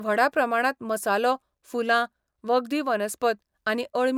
व्हडा प्रमाणांत मसालो, फुलां, वखदी वनस्पत आनी अळमीं